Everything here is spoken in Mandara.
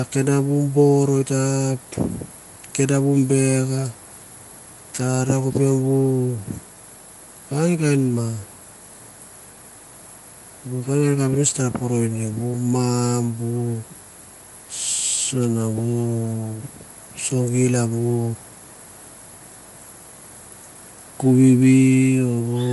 kenda bu ber eta kenda bu beka ba kavn kain ma. ba kain kain ma et ta poro bu kain kam abus et ta poro malan bu sana bu sugil mma bu kuvivi.